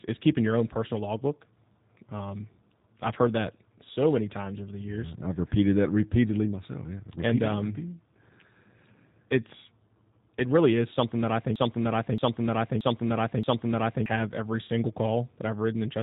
is keeping your own personal logbook. Um, I've heard that so many times over the years. I've repeated that repeatedly myself. Yeah, repeatedly, and um, it's it really is something that I think have every single call that I've ridden in